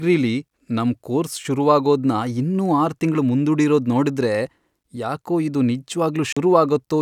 ಡಿಗ್ರಿಲಿ ನಮ್ ಕೋರ್ಸ್ ಶುರುವಾಗೋದ್ನ ಇನ್ನೂ ಆರ್ ತಿಂಗ್ಳು ಮುಂದೂಡಿರೋದ್ ನೋಡುದ್ರೆ, ಯಾಕೋ ಇದು ನಿಜ್ವಾಗ್ಲೂ ಶುರುವಾಗತ್ತೋ